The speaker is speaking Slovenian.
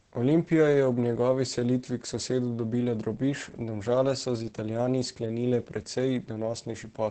Olimpija je ob njegovi selitvi k sosedu dobila drobiž, Domžale so z Italijani sklenile precej donosnejši